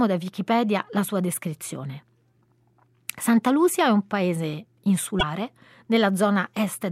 da Wikipedia la sua descrizione. Santa Lucia è un paese insulare, nella zona est